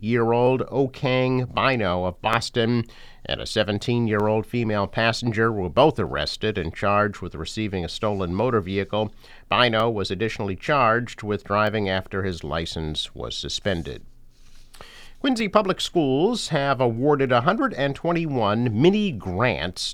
20-year-old Okang Bino of Boston, and a 17 year old female passenger were both arrested and charged with receiving a stolen motor vehicle. Bino was additionally charged with driving after his license was suspended. Quincy Public Schools have awarded 121 mini grants